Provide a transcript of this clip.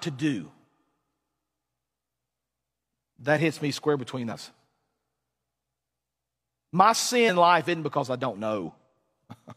to do. That hits me square between eyes. My sin in life isn't because I don't know.